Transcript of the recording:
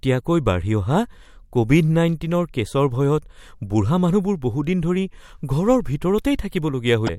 শেহতীয়াকৈ বাঢ়ি অহা ক’ভিড-১৯-ৰ কেছৰ ভয়ত বুঢ়া মানুহবোৰ বহুদিন ধৰি ঘৰৰ ভিতৰতেই থাকিবলগীয়া